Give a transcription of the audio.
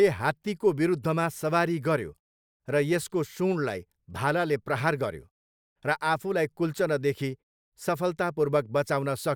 हात्तीको विरुद्धमा सवारी गऱ्यो र यसको सुँडलाई भालाले प्रहार गऱ्यो, र आफूलाई कुल्चनदेखि सफलतापूर्वक बचाउन